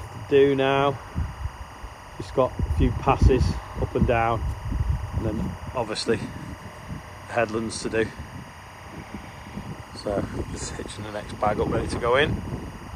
left to do now just got a few passes up and down and then obviously headlands to do so just hitching the next bag up ready to go in